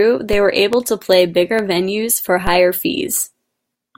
grew they were able to play bigger venues for higher fees.